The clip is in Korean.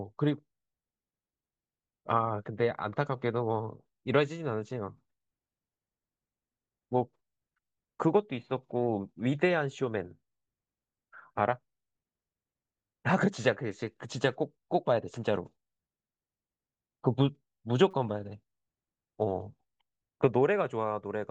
아, 근데 안타깝게도 뭐, 이뤄지진 않았지만, 뭐, 뭐 그것도 있었고, 위대한 쇼맨, 알아? 아, 그 진짜, 그, 진짜 그 진짜 꼭, 꼭 봐야 돼, 진짜로. 그 무, 무조건 봐야 돼. 어. 그 노래가 좋아,